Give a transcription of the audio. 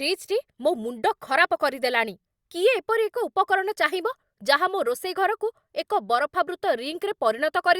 ଫ୍ରିଜ୍‌‌ଟି ମୋ ମୁଣ୍ଡ ଖରାପ କରିଦେଲାଣି। କିଏ ଏପରି ଏକ ଉପକରଣ ଚାହିଁବ ଯାହା ମୋ ରୋଷେଇ ଘରକୁ ଏକ ବରଫାବୃତ ରିଙ୍କ୍‌ରେ ପରିଣତ